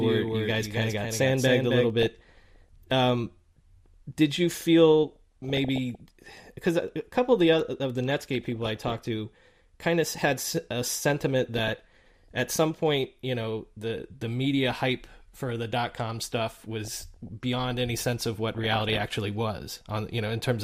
where you guys kind of got sandbagged a little bit. Um, did you feel maybe because a couple of the of the Netscape people I talked to kind of had a sentiment that at some point, you know, the the media hype for the dot com stuff was beyond any sense of what reality actually was on you know in terms